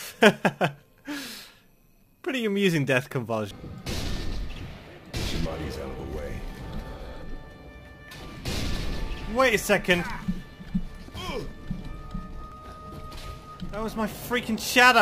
I'm using death convulsion. She bodies out of the way. Wait a second. That was my freaking shadow.